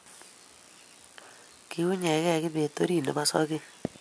Kiunygei kibet orit nebo sogek